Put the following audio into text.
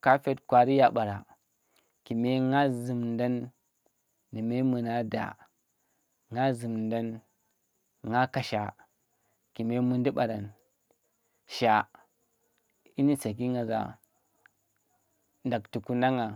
ka fet kwari ya ɓara kume nga zum dan nu memuna da, nga zum dan nga kash. Kume mundi bara sha dyinu saki nga za ndakhti ku nan ngang